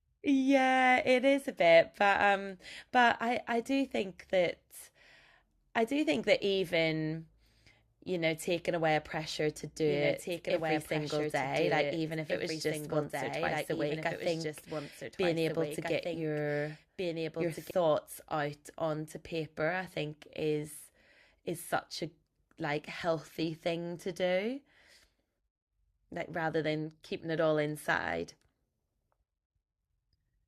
yeah, it is a bit. But um but I, I do think that I do think that even, you know, taking away a pressure to do it every single day, like even if it was just once or twice a week, I think being able to get your your thoughts out onto paper, I think is is such a like healthy thing to do, like rather than keeping it all inside.